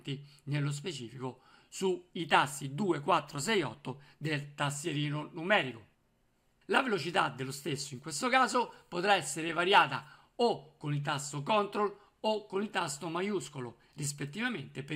nello specifico sui tasti 2, 4, 6, 8 del tastierino numerico. La velocità dello stesso in questo caso potrà essere variata o con il tasto CTRL o con il tasto maiuscolo, rispettivamente per